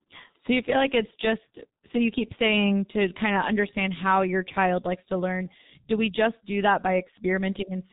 So you feel like it's just so you keep saying to kind of understand how your child likes to learn. Do we just do that by experimenting and